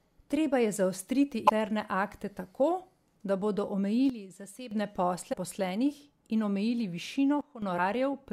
Treba je zaostriti interne akte tako, da bodo omejili zasebne posle zaposlenih in omejili višino honorarjev